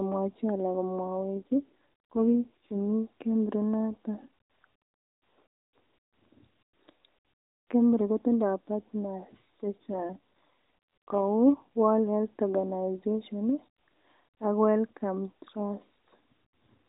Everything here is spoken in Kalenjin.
kemwochi ana komwech ih ko biik chemii Kenya Medical Research Institute inoton Kenya Medical Research Institute kotindoo partners chechang kou World Health Organization ak Welcome Trust